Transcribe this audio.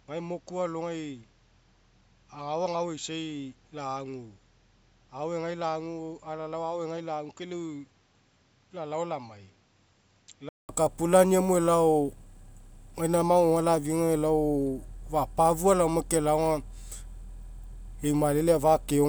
Gae moku alogai agao agao eisai la'agu agao egai la'agu lalao agao egai la'agu kai lau lalaolamai. Lapakapulaniniamo elao gaina magogoga lafia aga elao fapafua laoma kai elao aga eu malele afa.